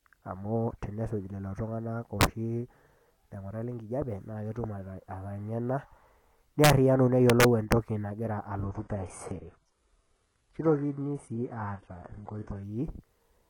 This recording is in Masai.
amu tenesuj lelo tung''ana oshi laing'urak le enkijape naa ketum ateng'ena, neariyanu neyiolou entoki naji elotu taisere. Keitokini sii aatau inkoitoi